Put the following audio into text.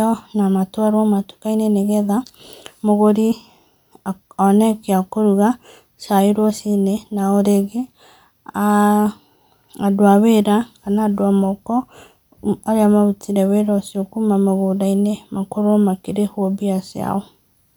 na matwarwo matuka-inĩ, nĩgetha mũgũri one gĩa kũruga cai rũcinĩ, na o rĩngĩ andũ a wĩra kana andũ a moko arĩa marutire wĩra ũcio kuma mũgũnda-inĩ makorwo makĩrĩhwo mbia ciao